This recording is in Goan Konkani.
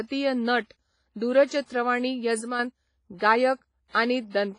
भारतीय नट, दूरचित्रवाणी यजमान, गायक, आनी